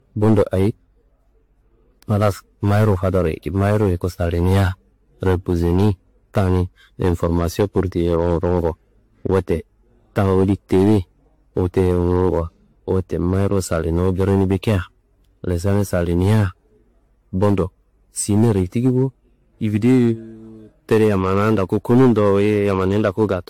bundo ayi halas mayiru fadaro yiki, mayiru yuku salinia reposini tani informasion kur rungu. Wote ta woli tele wutteye ngungu, wate mayiru salinu birini bikia, lesani salinia, budu cinero tiki bo, vidioye tide yammaniya ndoku kunundo, yammaniya ndoku gaatu